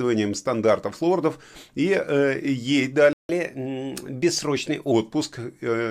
стандартов лордов, и э, ей дали э, бессрочный отпуск э,